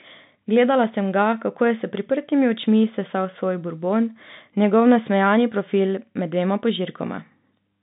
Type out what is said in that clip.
Gledala sem ga, kako je s priprtimi očmi sesal svoj burbon, njegov nasmejani profil med dvema požirkoma.